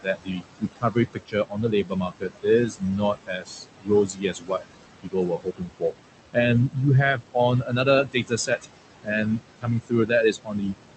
that the recovery picture on the labor market is not as rosy as what people were hoping for. And you have on another data set, and coming through that is on the personal